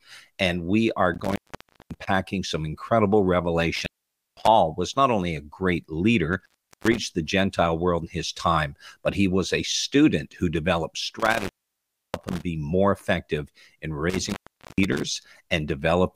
And we are unpacking some incredible revelation Paul was not only a great leader reached the Gentile world in his time, but he was a student who developed strategies be more effective in raising leaders and developing